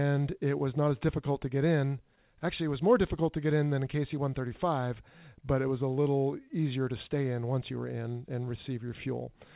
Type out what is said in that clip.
it was not as difficult to get in. Actually, it was more difficult to get in than a KC-135, but it was a little easier to stay in once you were in and receive your fuel.